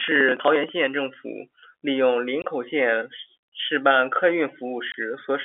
是桃园县政府利用林口线试办客运服务时所使